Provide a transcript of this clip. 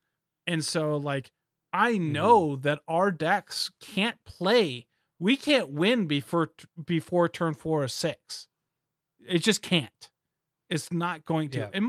And so, like, I mm-hmm. know mm-hmm. that our decks can't play. We can't win before before turn four or six. It just can't. It's not going to. Yeah. It